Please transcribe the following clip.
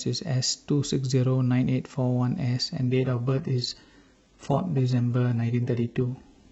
IS S two six Zero nine eight four one S and Date of birth IS four December nineteen thirty two